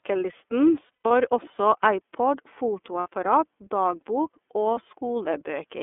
pakkelisten står også iPod, fotoapparat, dagbok - og skolebøker.